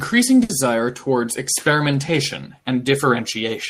increasing desire towards experimentation and differentiation.